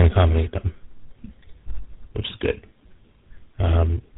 accommodate them, which is good. Um,